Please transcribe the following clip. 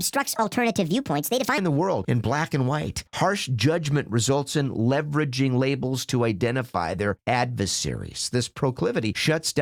obstructs alternative viewpoints. They define the world in black and white. Harsh judgment results in leveraging labels to identify their adversaries. This proclivity shuts